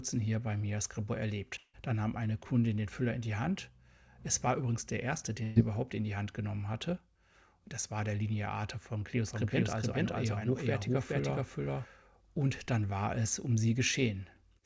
kurzem hier bei Mia Miascribo erlebt. Da nahm eine Kundin den Füller in die Hand. Es war übrigens der erste, den sie überhaupt in die Hand genommen hatte. Das war der Lineate von Cleo Cleoskribent, also ein eher hochwertiger Füller. Und dann war es um sie geschehen.